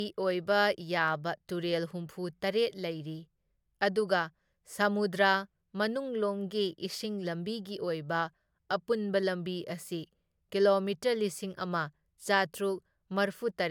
ꯑꯣꯏꯕ ꯌꯥꯕ ꯇꯨꯔꯦꯜ ꯍꯨꯝꯐꯨ ꯇꯔꯦꯠ ꯂꯩꯔꯤ, ꯑꯗꯨꯒ ꯁꯃꯨꯗ꯭ꯔ ꯃꯅꯨꯡꯂꯣꯝꯒꯤ ꯏꯁꯤꯡ ꯂꯝꯕꯤꯒꯤ ꯑꯣꯏꯕ ꯑꯄꯨꯟꯕ ꯂꯝꯕꯤ ꯑꯁꯤ ꯀꯤꯂꯣꯃꯤꯇꯔ ꯂꯤꯁꯤꯡ ꯑꯃ ꯆꯥꯇ꯭ꯔꯨꯛ ꯃꯔꯐꯨꯇꯔꯦꯠ